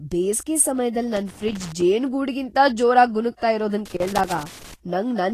ಬೇಸ್ಗೆ ಸಮ್ಯದಲ್ ನನ್ ಫ್ರಿಜ್ ಜೇನುಗೂಡಿಗಿಂತ ಜೋರಾಗ್ ಗುನುಗ್ತಾ ಇರೋದನ್ ಕೇಳ್ದಾಗ ನಂಗ್ ನನ್